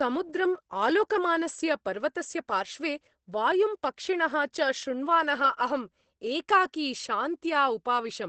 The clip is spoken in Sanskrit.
समुद्रम् आलोकमानस्य पर्वतस्य पार्श्वे, वायुं पक्षिणः च शृण्वानः अहम् एकाकी शान्त्या उपाविशम्।